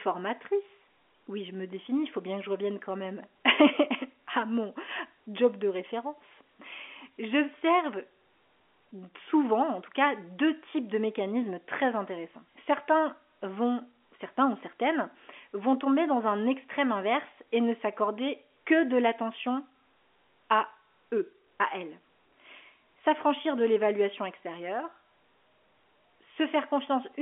formatrice, oui, je me définis, il faut bien que je revienne quand même à mon job de référence, j'observe souvent, en tout cas, deux types de mécanismes très intéressants. Certains vont, certains ou certaines, vont tomber dans un extrême inverse et ne s'accorder que de l'attention à eux, à elles. S'affranchir de l'évaluation extérieure, se faire confiance